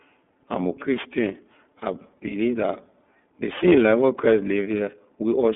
i’m a christian I believe that ley same life where christ live here we all